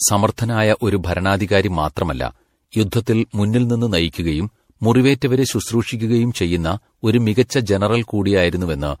സമർത്ഥനായ ഒരു ഭരണാധികാരി മാത്രമല്ല, യുദ്ധത്തിൽ മുന്നിൽ നിന്ന് നയിക്കുകയും മുറിവേറ്റവരെ ശുശ്രൂഷിക്കുകയും ചെയ്യുന്ന ഒരു മികച്ച ജനറൽ കൂടിയായിരുന്നുവെന്ന്